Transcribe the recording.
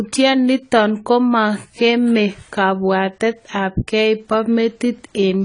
nitok komangemee kabwatet ap gei poo metit eng